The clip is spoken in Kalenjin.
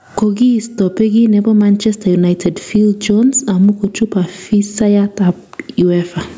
Kokiisto beki nebo manchester united phil jones amu kochub afisayat ab uefa